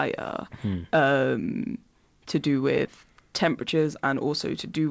tire, hmm. um, to do with temperatures and also to do